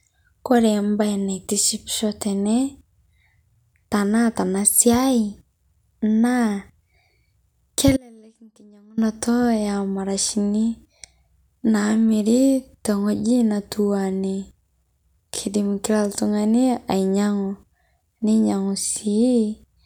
Kore mbai naitishipshoo tenee tanaa tana siai naa kelelek nkinyang'unoto emarashini naamiri teng'oji natuwaa enee keidim kila ltung'ani ainyang'u neinyang'u sii